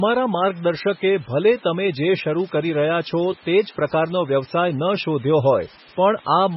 તમારા માર્ગદર્શકે ભલે તમે જે શરૂ કરી રહ્યા છો તે જ પ્રકારનો વ્યવસાય ન શોધ્યો હોય પણ આ